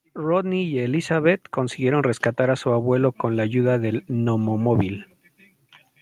Rodney y Elisabeth consiguieron rescatar a su abuelo con la ayuda del "Gnomo-móvil".